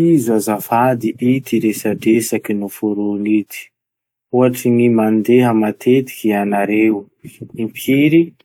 azafady ity resadresaky noforony ity: Hoatrin'ny mandeha matetiky ianareo. Impiry